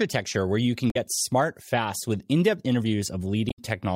Marketecture, where you can get smart fast with in depth interviews of leading technology